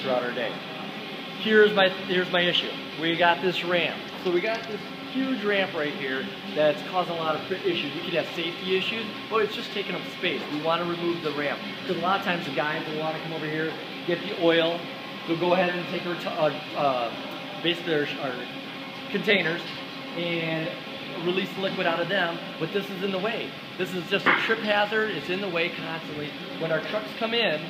throughout our day here's my, here's my issue. We got this ramp. So we got this huge ramp right here that's causing a lot of issues. We could have safety issues, but it's just taking up space. We want to remove the ramp. Because a lot of times the guys will want to come over here, get the oil, they'll go ahead and take our, uh, uh, basically our, our containers and release liquid out of them, but this is in the way. This is just a trip hazard, it's in the way constantly. When our trucks come in,